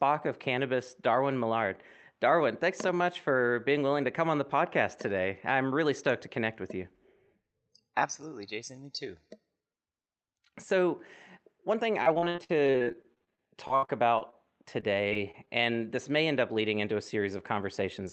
Spock of Cannabis, Darwin Millard. Darwin, thanks so much for being willing to come on the podcast today. I'm really stoked to connect with you. Absolutely, Jason, me too. So, one thing I wanted to talk about today, and this may end up leading into a series of conversations